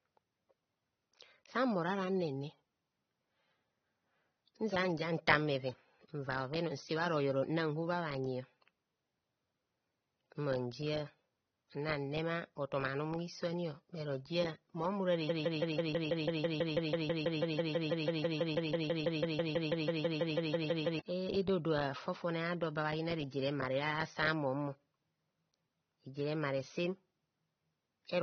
sam bhori ara nnene nzia njia ntan bheven nva bhoven nse bharoyor nnan hobha bhanyi humo njia nna nnema otumanum bha hiso ani bhero jia mom ora reje edodoa fofone ado ba bha yina reje remare ara sa mum rejere mare sem ero